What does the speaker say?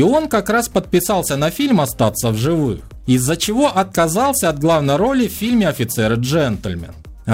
он как раз подписался на фильм «Остаться в живых» из-за чего отказался от главной роли в фильме «Офицеры джентльмен».